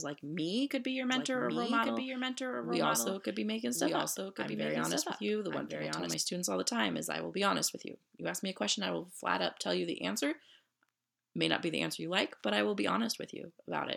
like me could be your mentor or role model. We also could be making stuff up. I'm very honest with you. The one thing I tell my students all the time is I will be honest with you. You ask me a question, I will flat up tell you the answer. May not be the answer you like, but I will be honest with you about it,